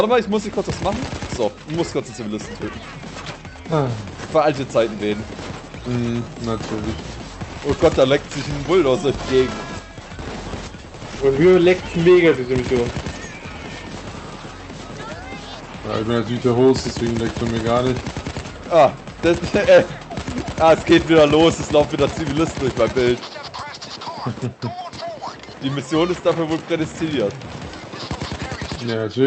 Warte mal, ich muss hier kurz was machen. So, ich muss kurz den Zivilisten töten. Ah. alte Zeiten reden. Hm, natürlich. Oh Gott, da leckt sich ein Bulldozer entgegen. Und wir leckt mega diese Mission. Ja, ich bin natürlich der Host, deswegen leckt er mir gar nicht. Ah, das, äh, ah, es geht wieder los, es laufen wieder Zivilisten durch mein Bild. Die Mission ist dafür wohl prädestiniert. Ja, natürlich.